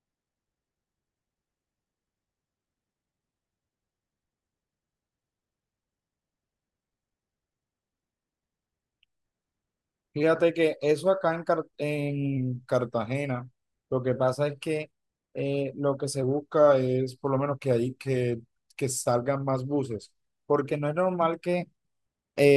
Fíjate que eso acá en, Car- en Cartagena, lo que pasa es que eh, lo que se busca es por lo menos que ahí que, que salgan más buses, porque no es normal que eh,